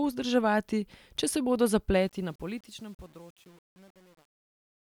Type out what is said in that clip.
vzdrževati, če se bodo zapleti na političnem področju nadaljevali.